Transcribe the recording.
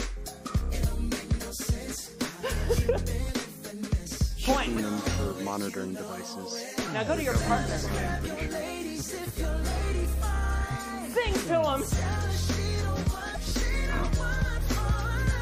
Point. them for monitoring devices. Now go to your partner. Sing to him.